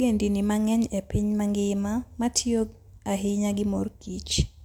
ogendini mang'eny e piny mangima ma tiyo ahinya gi mor kich.